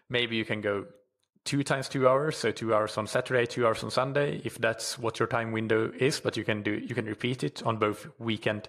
Maybe you can go two times two hours, so two hours on Saturday, two hours on Sunday, if that's what your time window is. But you can do you can repeat it on both weekend